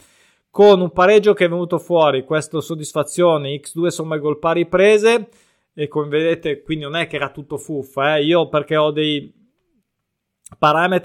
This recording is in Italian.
con un pareggio che è venuto fuori, questa soddisfazione, x2 somma gol pari prese e come vedete qui non è che era tutto fuffa, eh? io perché ho dei parametri